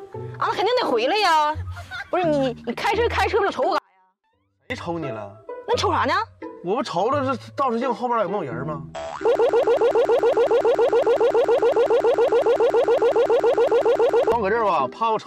那肯定得回来呀！不是你你开车开车不瞅我干谁瞅你了？那你瞅啥呢？我不瞅着这倒视镜后边有没有人吗？不是我搁这吧，怕我